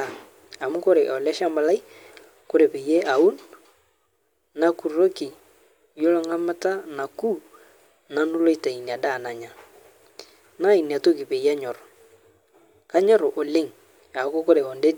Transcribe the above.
amu kore ale lshamba lai kore payie atur nanu nakuroki yiolo nkamata nakuu nanu lotiai nia daa nanya naa niatoki payie anyorr , kanyorr oleng aaku kore ondeti